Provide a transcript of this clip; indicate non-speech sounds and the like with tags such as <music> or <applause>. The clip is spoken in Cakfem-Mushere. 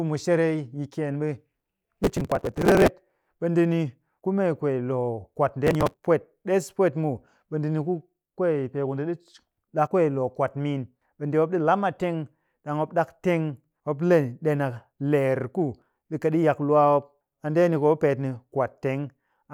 mushere yi kyeen ɓe ɗi cin kwat pwet riret riret. Ɓe ndi ni ku mee kwee loo kwat ndeni mop pwet ɗes pwet muw. Ɓe ndi ni ku kwee pee ku ndi ɗi <hesitation> ɗak kwee loo kwat miin. Ɓe ndi mop ɗi lam a teng.ɗang mop ɗak teng, mop le ɗen a leer ku ɗi ka ɗi yak lwaa mop. A ndeeni ku mop peet ni kwat teng. A